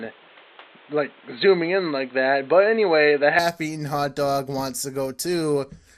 like zooming in like that. But anyway, the half-eaten hot dog wants to go to